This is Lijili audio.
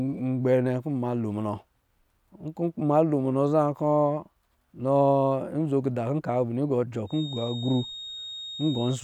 ngbɛ nne kɔ̄ nma lo munɔ nkɔ̄ nma lo munɔ zaa kɔ̄ nɔ̄ nzo kida kɔ̄ nka bini nɔ jɔ kɔ̄ ngɔ gru, kɔ̄ ngɔ